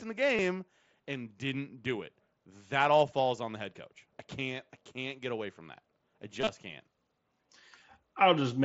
in the game and didn't do it. That all falls on the head coach. I can't I can't get away from that. I just can't. I'll just